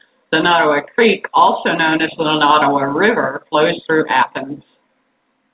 The Nottawa Creek, also known as the Nottawa River, flows through Athens.